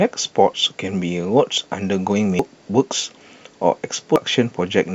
black spots can be roads undergoing goal works or exposed construction projects